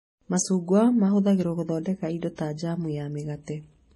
Macungwa mahũthagĩrwo gũthondeka indo ta jamu ya mĩgate